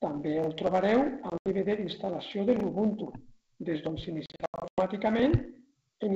També el trobareu al DVD d'instal·lació de l'Ubuntu, des d'on s'iniciarà automàticament en